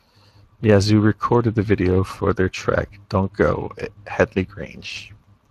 Yazoo recorded the video for their track "Don't Go" at Headley Grange.